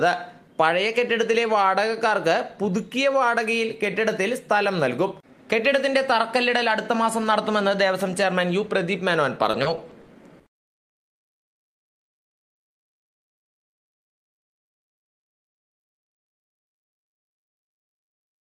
പഴയ കെട്ടിടത്തിലെ വാടകക്കാർക്ക് പുതുക്കിയ വാടകയിൽ കെട്ടിടത്തിൽ സ്ഥലം നൽകും കെട്ടിടത്തിന്റെ തറക്കല്ലിടൽ അടുത്ത മാസം നടത്തുമെന്ന് ദേവസ്വം ചെയർമാൻ യു പ്രദീപ് മേനോൻ പറഞ്ഞു